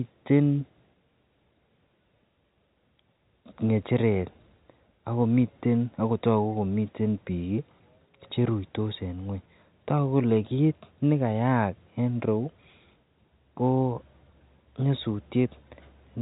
komiten ngecheret akomiten ,akotoku komiten bik cheruitos eng ngweny, toku kole kitnekayaak eng ireu ko nyasutyet